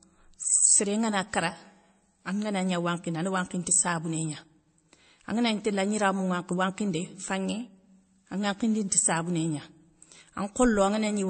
séré ngana kara, anganagna wankhini a na wankhini ti sabouné gna, anganagni téla gniramou ŋankhi wankhindé faŋé, a ŋankhindini ti sabouné gna, an kholo angana gni